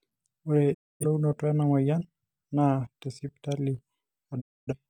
ore eyiolounoto ena moyian naa te sipitali